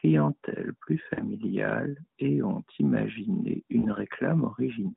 clientèle plus familiale et ont imaginé une réclame originale.